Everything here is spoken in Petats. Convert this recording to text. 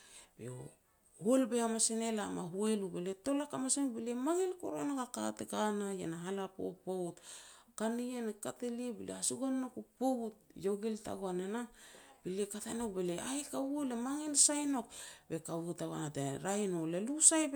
Be iau houl boi hamas e ne lam a hualu be lia tolak hamas e nouk be lia mangil koru e nouk a ka te ka na ien a hala popout. Ka nien e kat elia be lia hasagohan e nouk u pout, iogil tagoan e nah. Be lia kata nouk, "Aih kaua le mangil sai nouk." Be kaua tagoan hat e ne lia, "Raeh i no, le lu sai